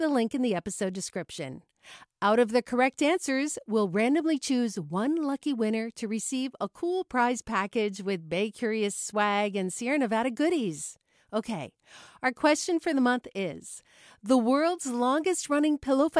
the link in the episode description. Out of the correct answers, we'll randomly choose one lucky winner to receive a cool prize package with Bay Curious swag and Sierra Nevada goodies. Okay, our question for the month is The world's longest running pillow